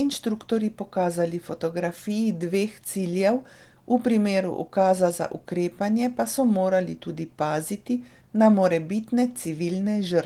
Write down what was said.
inštruktorji pokazali fotografiji dveh ciljev, v primeru ukaza za ukrepanje pa so morali tudi paziti na morebitne civilne